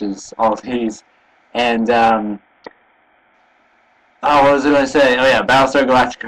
watches all these, and um, Oh, what was I going to say? Oh yeah, Battlestar Galactica